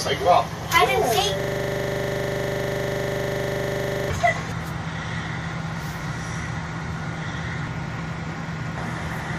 like, well. I didn't